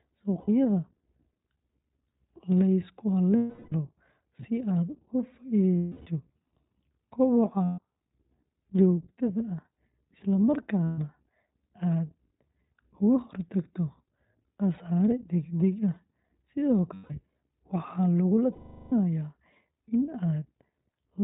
la isku halleyn karo si aad uga faa'iidaysato koboca joogtada ah, isla markaana aad uga hortagto khasaare degdeg ah; sidoo waxaa lagula talinayaa in aad